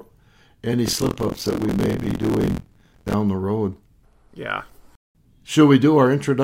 any slip ups that we may be doing down the road. Yeah. Should we do our